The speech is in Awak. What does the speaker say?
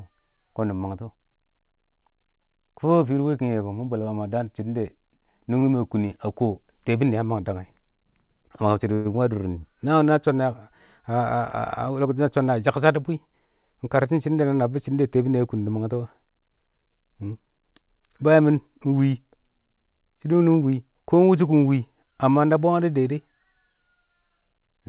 kɔn nɪ mangtɔ, kɔ ya ma fɪr wɛ kɪngɛ, mɪ bwɛl-bwɛ kɔn shɪdɔn da nungi mɪ a kʊnnɪ a kɔm shɪdɔ tɛɛbʊn nɪyɛ a mang a dangɛ a mangɪm shɪdɔ a dʊr nɪ naan wɪ nɪ a chɔn na yakshadɪ bwii ɪng ka wɪ shɪ nanɪ nab shɪdɔ tɛbʊn nɪyɛ a kʊn dɪ mangtɛ. Ba yɪmɪn ɪng wɪ shɪdɔ wʊnɪ ɪng wɪ, kɔ ɪng wʊshɔ ɪng wɪ, nabbɔ wangɪn dɔ